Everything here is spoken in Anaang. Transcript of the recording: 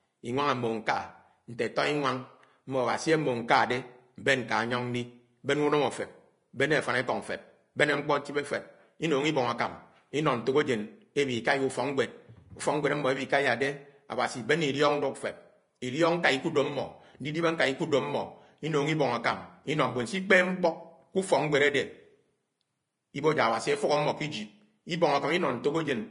inwang ámóhó ñká nte àtọinwáng m̃mó Awasi ammóhó ñkádé m̃bèn ka ñyòng ñlí. Bèné ùnọmọ fèb, bàné àfánèkóng fèb, bèné ñkpontibe féb, ìnùngọ ibóng àkám ino ntokajen ewikàyá ùfọknwef, ùfọkñwed àmọ ewikáyádé Áwàsi bene ilide ndúk feb, iliok ñká ikúdé amọ, ñdidibé ñká ìkùdé ámmo inùng, ibing akam inọ mbòn sikpéb ñkpọ kù-ùfokñwed adé iwo yàk Áwasi afùk àmmọ kiyip, ibóng àkàm inọ ñtok àjen